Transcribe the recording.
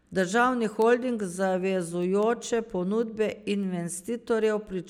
Državni holding zavezujoče ponudbe investitorjev